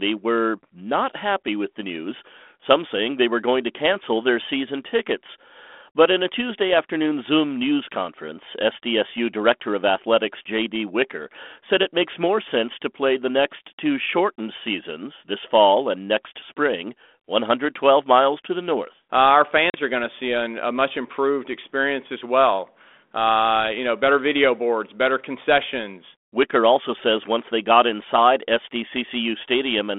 were not happy with the news, some saying they were going to cancel their season tickets. But in a Tuesday afternoon Zoom news conference, SDSU Director of Athletics J.D. Wicker said it makes more sense to play the next two shortened seasons, this fall and next spring, 112 miles to the north. Uh, our fans are going to see an, a much improved experience as well uh, you know, better video boards, better concessions. Wicker also says once they got inside SDCCU Stadium and